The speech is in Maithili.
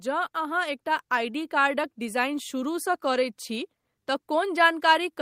जँ अहाँ एकटा आई.डी. कार्डक डिजाइन शुरूसँ करैत छी तँ कोन जानकारी